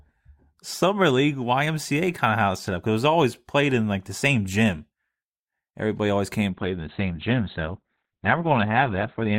summer league YMCA kind of how it's set up because it was always played in like the same gym. Everybody always came and played in the same gym. So now we're going to have that for the